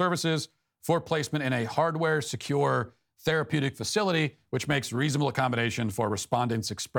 Services for placement in a hardware secure therapeutic facility, which makes reasonable accommodation for respondents' expressed